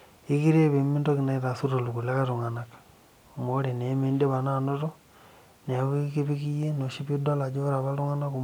pemintoki aitaasur irkulie tunganak amu indipa naa ainoto pa ina pidol ajo ore apa ltunganak